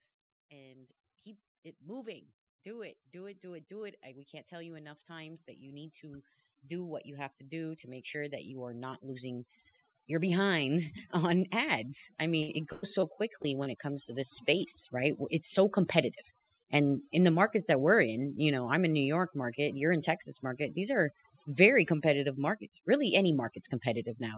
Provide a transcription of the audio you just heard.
assess and keep it moving do it do it do it do it I, we can't tell you enough times that you need to do what you have to do to make sure that you are not losing you're behind on ads i mean it goes so quickly when it comes to this space right it's so competitive and in the markets that we're in, you know, I'm in New York market, you're in Texas market. These are very competitive markets. Really, any market's competitive